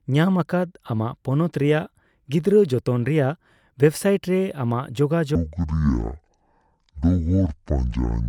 ᱧᱟᱢ ᱟᱠᱟᱫ ᱟᱢᱟᱜ ᱯᱚᱱᱚᱛ ᱨᱮᱭᱟᱜ ᱜᱤᱫᱽᱨᱟᱹᱼᱡᱚᱛᱚᱱ ᱨᱮᱭᱟᱜ ᱳᱭᱮᱵᱥᱟᱭᱤᱴ ᱨᱮ ᱟᱢᱟᱜ ᱡᱳᱜᱟᱡᱳᱜ ᱨᱮᱭᱟᱜ ᱰᱚᱜᱚᱨ ᱯᱟᱡᱟᱸ